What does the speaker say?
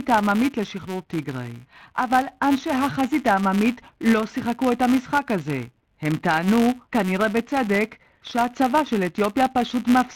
העממית לשחרור טיגרי. אבל אנשי החזית העממית לא שיחקו את המשחק הזה. הם טענו, כנראה בצדק, שהצבא של אתיופיה פשוט מפסיד